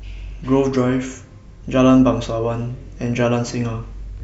Grove Drive Jalan Bangsawan and Jalan Singa